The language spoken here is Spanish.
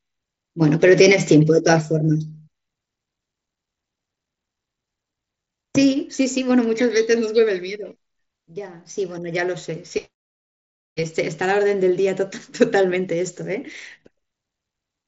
Bueno, pero tienes tiempo de todas formas. Sí, sí, sí, bueno, muchas veces nos vuelve el miedo. Ya, sí, bueno, ya lo sé, sí. Este, está a la orden del día to- totalmente esto, ¿eh?